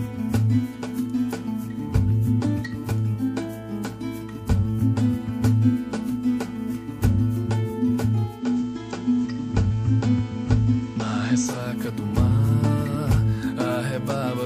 baba